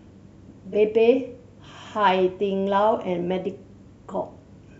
Bebe Hai Di Lao and Mediacorp